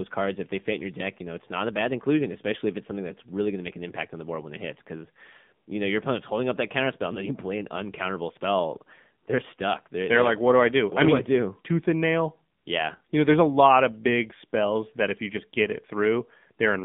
those cards, if they fit in your deck, you know, it's not a bad inclusion, especially if it's something that's really going to make an impact on the board when it hits. Because, you know, your opponent's holding up that counter spell and then you play an uncounterable spell. They're stuck. They're, they're, they're like, what do I do? What I do mean, I do? Tooth and nail, yeah. You know, there's a lot of big spells that if you just get it through, they're in